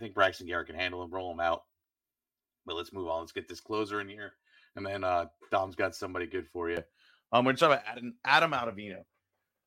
think Braxton Garrett can handle him, roll him out. But let's move on. Let's get this closer in here. And then uh, Dom's got somebody good for you. Um, we're talking about Adam, Adam Ottavino.